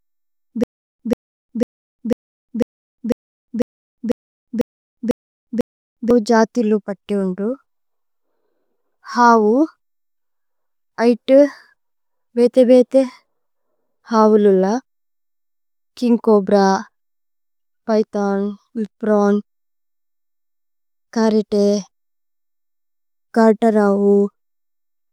കേലോവ്। ജഥില്ലു പത്തി ഓന്ധോ ഹവു ഐതേ വേതേ। വേതേ ഹവു ലുല്ല കിന്കോബ്ര പ്യ്ഥോന് വിപ്രോന് കരേതേ। കര്തരവു